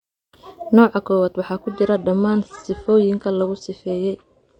Nooca kowaad waxaa ku jira dhammaan sifooyinka lagu sifeeyay.